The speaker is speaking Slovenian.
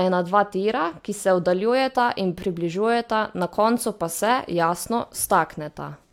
je na dva tira, ki se oddaljujeta in približujeta, na koncu pa se, jasno, stakneta.